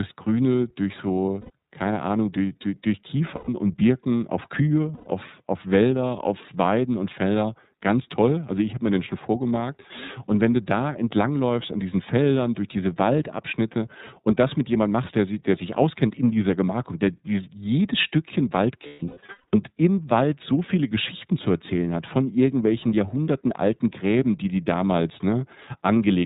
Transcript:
durchs Grüne, durch so, keine Ahnung, durch, durch, durch Kiefern und Birken auf Kühe, auf, auf Wälder, auf Weiden und Felder ganz toll. Also ich habe mir den schon vorgemerkt. Und wenn du da entlangläufst an diesen Feldern, durch diese Waldabschnitte und das mit jemandem machst, der, der sich auskennt in dieser Gemarkung, der dieses, jedes Stückchen Wald kennt und im Wald so viele Geschichten zu erzählen hat von irgendwelchen Jahrhunderten alten Gräben, die die damals ne, angelegt